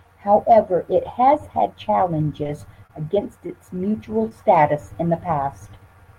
However, it has had challenges against its mutual status in the past.